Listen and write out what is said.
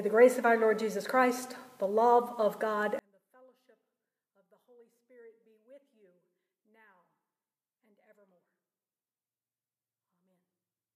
the grace of our Lord Jesus Christ, the love of God, and the fellowship of the Holy Spirit be with you now and evermore. Amen.